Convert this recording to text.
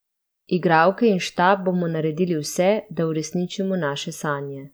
Igralke in štab bomo naredili vse, da uresničimo naše sanje.